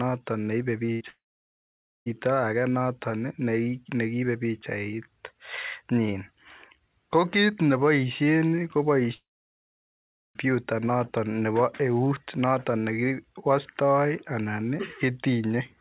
neibe pichainik chitoo notoon ii neibe pichait nyiin ko kiit nebaisheen [computer] noton nebo euut kiwastai anan ii kitinyei